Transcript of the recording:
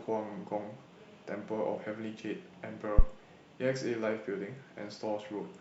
Huang Gong Temple of Heavenly Jade Emperor A X A Life Building and Stores Road